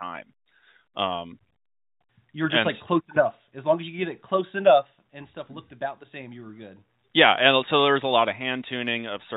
time um, you're just like close enough as long as you get it close enough and stuff looked about the same you were good yeah, and so there's a lot of hand tuning of